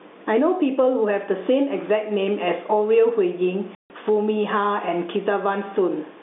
I know people who have the same exact name as Ore Huiying Foo Mee Har and Kesavan Soon